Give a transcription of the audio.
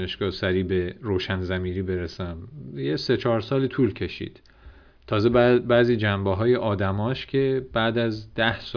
دانشگاه سری به روشن زمیری برسم یه سه چهار سال طول کشید تازه بعضی جنبه های آدماش که بعد از ده سال